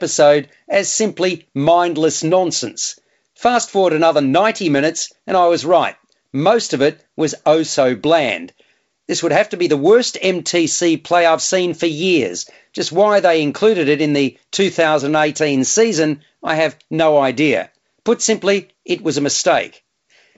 episode as simply mindless nonsense. Fast forward another 90 minutes, and I was right. Most of it was oh so bland. This would have to be the worst MTC play I've seen for years. Just why they included it in the 2018 season, I have no idea. Put simply, it was a mistake.